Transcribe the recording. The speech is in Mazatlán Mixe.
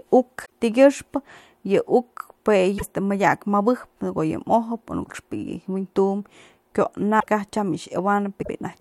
uk tykyëxpë, yë uk jue yë mëdyak mëbëp në ko'o yë mojëp o në nëxpë yë wi'intum kyo'onay kaj tyam yë awanëp pë bi'i naj